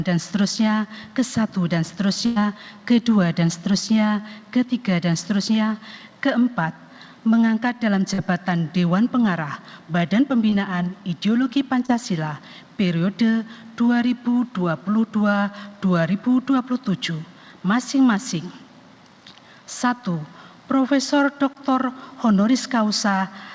dan seterusnya, ke satu dan seterusnya, kedua dan seterusnya, ketiga dan seterusnya, keempat mengangkat dalam jabatan Dewan Pengarah Badan Pembinaan Ideologi Pancasila periode 2022-2027 masing-masing. 1. Profesor Dr. Honoris Causa